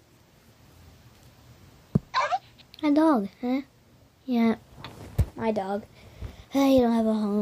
A dog, huh? Yeah, my dog. I don't have a home,